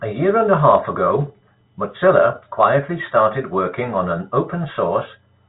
A year and a half ago, Mozilla quietly started working on an open source,